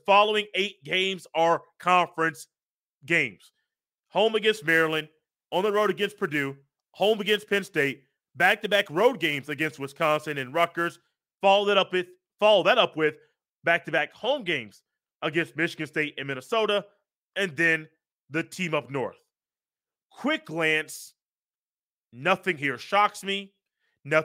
following eight games are conference games home against Maryland, on the road against Purdue, home against Penn State, back to back road games against Wisconsin and Rutgers. Follow that up with follow that up with back to back home games against Michigan State and Minnesota, and then the team up north. Quick glance, nothing here shocks me,